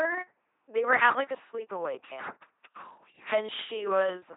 They were at like a sleepaway camp. Oh yeah. And she was